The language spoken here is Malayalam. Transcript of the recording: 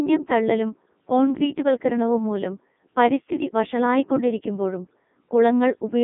തള്ളലും കോൺക്രീറ്റുവല്‍ക്കരണവും മൂലം പരിസ്ഥിതി വഷളായിക്കൊണ്ടിരിക്കുമ്പോഴും കുളങ്ങൾ